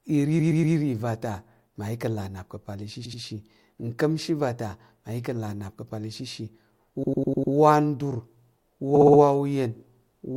ìrirì va̱ta mmayi ka̱ là nnap ka̱ apal ishishi uka̱mshi vata ma yi ka̱ là nnap ka̱ apal ishishi nwa ndur uwa nyan, uwa